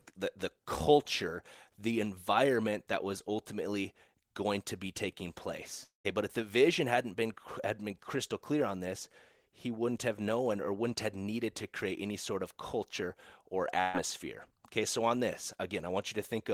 the, the culture, the environment that was ultimately going to be taking place. but if the vision hadn't been, hadn't been crystal clear on this, he wouldn't have known or wouldn't have needed to create any sort of culture or atmosphere. Okay, so on this, again, I want you to think